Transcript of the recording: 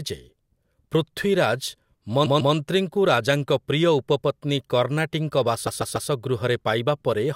ଯେ, ପୃଥ୍ୱୀରାଜ୍ ମନ୍ତ୍ରୀଙ୍କୁ ରାଜାଙ୍କ ପ୍ରିୟ ଉପପତ୍ନୀ କର୍ଣ୍ଣାଟୀଙ୍କ ବାସଗୃହରେ ପାଇବା ପରେ